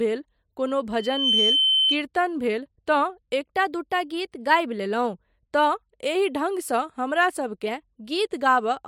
भेल, कोनो भजन भेल, किरतन भेल तँ एकटा दूटा गीत गाबि लेलहुँ तँ एहि ढङ्गसँ हमरासबकेँ गीत गाबय